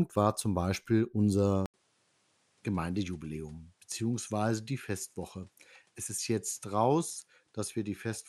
war zum Beispiel unser Gemeindejubiläum beziehungsweise die Festwoche. Es ist jetzt raus, dass wir die